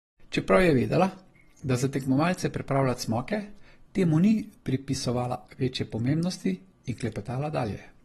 Čeprav je vedela, da za tekmovalce pripravlja cmoke, temu ni pripisovala večje pomembnosti in klepetala dalje.